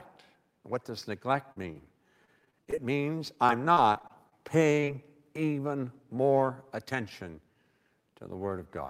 What does neglect mean? It means I'm not paying even more attention to the Word of God.